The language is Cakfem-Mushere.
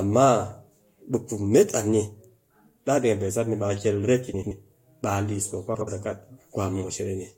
amma be ku met an ni, daa dekem pe sat ni, daa dekem pe sat ni baa kel retyit, ni a liis poo ku a put a kat kwa me¨ mushere ni,